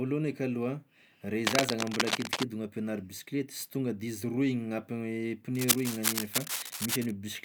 eka aloha an, re zaza na mbola kidikidy no ampiagnary bisikleta sy tonga de izy roa igny, no ampi- pneu roa igny gn'agnigna fa misy agn'io bisikleta